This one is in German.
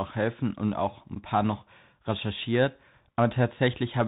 auch helfen und auch ein paar noch recherchiert. Aber tatsächlich habe